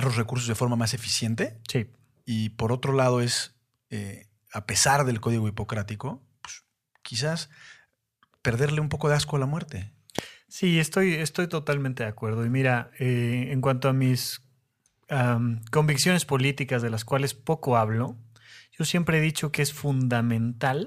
los recursos de forma más eficiente. Sí. Y por otro lado es, eh, a pesar del código hipocrático, pues, quizás perderle un poco de asco a la muerte. Sí, estoy, estoy totalmente de acuerdo. Y mira, eh, en cuanto a mis convicciones políticas, de las cuales poco hablo, yo siempre he dicho que es fundamental